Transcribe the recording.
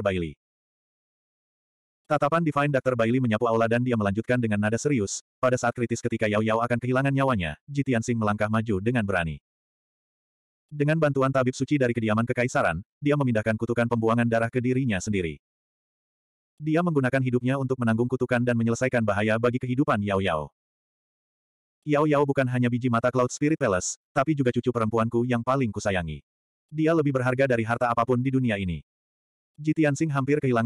Bailey. Tatapan Divine Dr. Bailey menyapu aula dan dia melanjutkan dengan nada serius, pada saat kritis ketika Yao Yao akan kehilangan nyawanya, Jitian Sing melangkah maju dengan berani. Dengan bantuan tabib suci dari kediaman kekaisaran, dia memindahkan kutukan pembuangan darah ke dirinya sendiri. Dia menggunakan hidupnya untuk menanggung kutukan dan menyelesaikan bahaya bagi kehidupan Yao Yao. Yao Yao bukan hanya biji mata Cloud Spirit Palace, tapi juga cucu perempuanku yang paling kusayangi. Dia lebih berharga dari harta apapun di dunia ini. Ji Tianxing hampir kehilangan